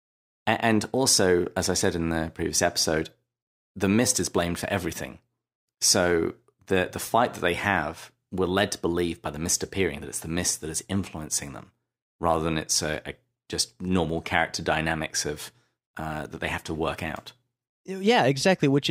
And, and also, as I said in the previous episode, the mist is blamed for everything. So the the fight that they have we're led to believe by the mist appearing that it's the mist that is influencing them, rather than it's a, a just normal character dynamics of uh, that they have to work out. Yeah, exactly. Which